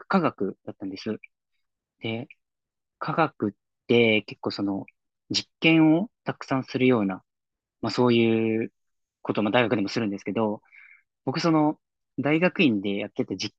化学だったんです。で、化学って結構その、実験をたくさんするような、まあそういうことも大学でもするんですけど、僕その大学院でやってた実